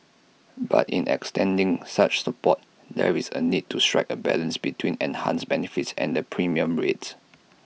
but in extending such support there is A need to strike A balance between enhanced benefits and the premium rates